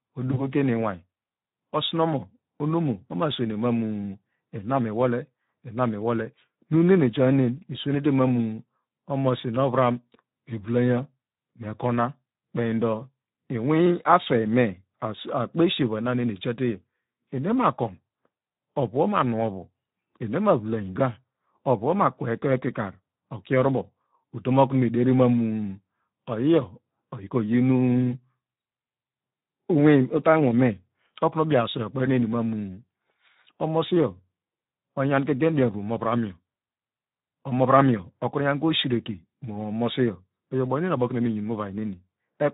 odoy duko keni inway osnomo onomo omaswene man ina mu iwole inaminole nunueni ejahinen miswenetemanu omosi nu ovrom evlanya mekona kpeindo inwi asweyme as akpeshieva nanu eni ejabeyo eniema kon ovu omanuovu eniemavlany ka ovu emakwe ekwe kikar okie orubo utomokur miderimanu oyio oyin utany nwome okunu ubi aswey okpernenimamu omosiyo onyan gendiomamuwom okie omnavranuyo omavramyo okru nyanke oshireke okue omosiyo oyo uboneni abokumu eva menyena mu uwanerie